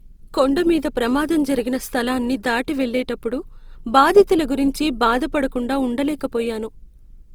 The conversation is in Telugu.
కొండ మీద ప్రమాదం జరిగిన స్థలాన్ని దాటి వెళ్ళేటప్పుడు బాధితుల గురించి బాధపడకుండా ఉండలేకపోయాను.